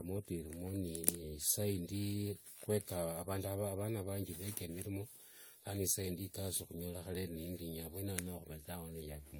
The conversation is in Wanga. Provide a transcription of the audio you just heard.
changamoto irimo ne isaindi hweka avana vanji veeka mirimo lano isaindi ikasi hunyorehana ne indinyu, avwene ao nahuvenzaho nde chamgamoto